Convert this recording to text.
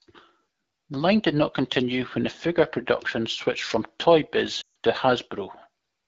The line did not continue when figure production switched from Toy Biz to Hasbro.